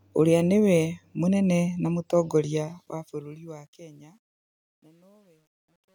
ũrĩa nĩwe mũnene na mũtongoria wa bũrũri wa Kenya, na nowe